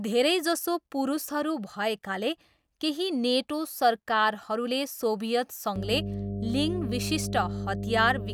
धेरैजसो पुरुषहरू भएकाले, केही नेटो सरकारहरूले सोभियत सङ्घले लिङ विशिष्ट हतियार